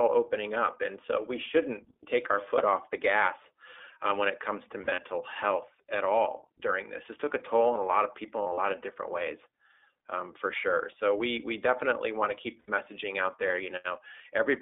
opening up and so we shouldn't take our foot off the gas uh, when it comes to mental health at all during this. This took a toll on a lot of people in a lot of different ways. Um, for sure. So we we definitely want to keep the messaging out there. You know, everybody